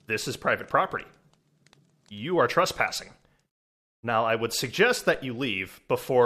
This is private property. You are trespassing. Now, I would suggest that you leave before